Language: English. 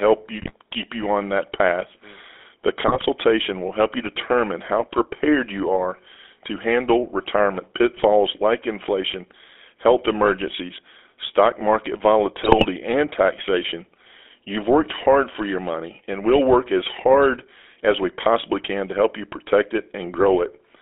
help you keep you on that path. Mm. The consultation will help you determine how prepared you are to handle retirement pitfalls like inflation, health emergencies, stock market volatility, and taxation. You've worked hard for your money, and we'll work as hard as we possibly can to help you protect it and grow it.